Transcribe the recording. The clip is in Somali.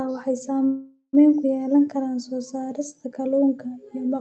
ah waxay saameyn ku yeelan karaan soo saarista kalluunka iyo